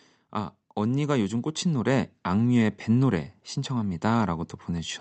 아, 언니가 요즘 꽂힌 노래, 악뮤의 뱃노래 신청합니다. 라고 또